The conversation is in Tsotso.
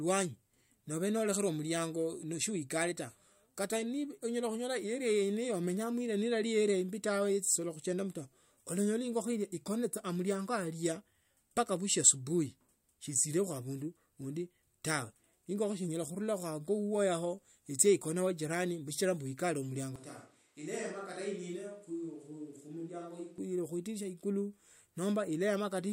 elwanyi nobe no ulekhile mlianyo no shiwi kale taa kala onyala kunyola ana yene yo umanyiremo ne ili erea embi tawe echisolo chichendamo taa ulanyola ingokho iyo ikone tsaa muliango ayo mpaka bushie asubuhi sichile abundu andi tawe ingokho seinyala khunila ou yao ichie ikone aa jirani mbuchila uikale mliango ikulwe khu dirisha ikulu nomba ilayama